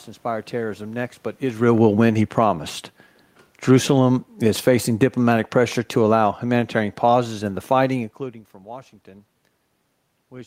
inspired terrorism next, but Israel will win, he promised. Jerusalem is facing diplomatic pressure to allow humanitarian pauses in the fighting, including from Washington, which